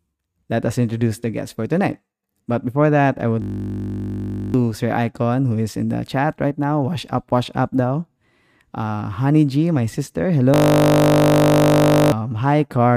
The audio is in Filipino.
let us introduce the guest for tonight. But before that, I would to Sir Icon, who is in the chat right now. Wash up, wash up daw. Uh, Honey G, my sister. Hello, Um, hi, Carl